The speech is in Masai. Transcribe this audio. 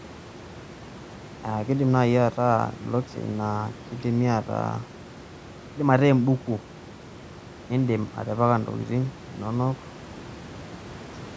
kidim nai ataa website naa kidimi ataa kidim ataa ebuku nidim atipika intokiting inonok,